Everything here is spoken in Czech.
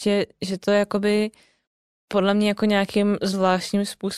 ještě, že to jakoby podle mě jako nějakým zvláštním způsobem